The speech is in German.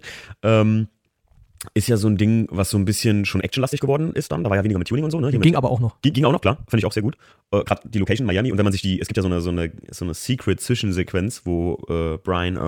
ähm, ist ja so ein Ding, was so ein bisschen schon actionlastig geworden ist dann. Da war ja weniger mit Tuning und so, ne? Hier ging mit, aber auch noch. Ging, ging auch noch, klar. Finde ich auch sehr gut. Äh, Gerade die Location, Miami. Und wenn man sich die, es gibt ja so eine, so eine, so eine Secret-Zwischensequenz, wo äh, Brian